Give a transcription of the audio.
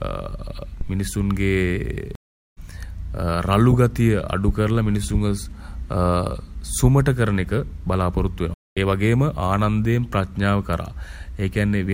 මිනිස්සුන්ගේ රළු ගතිය අඩු කරලා මිනිස්සුන්ව සුමට කරන එක බලාපොරොත්තු වෙනවා. ඒ වගේම ආනන්දයෙන් ප්‍රඥාව කරා ඒ කියන්නේ